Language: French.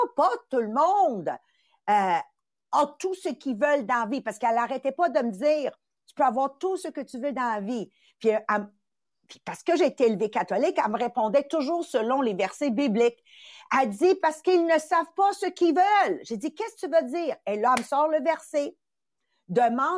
pas tout le monde euh, a tout ce qu'ils veulent dans la vie? Parce qu'elle n'arrêtait pas de me dire, tu peux avoir tout ce que tu veux dans la vie. Euh, puis, parce que j'ai été élevée catholique, elle me répondait toujours selon les versets bibliques. Elle dit, parce qu'ils ne savent pas ce qu'ils veulent. J'ai dit, qu'est-ce que tu veux dire? Et là, elle me sort le verset. Demande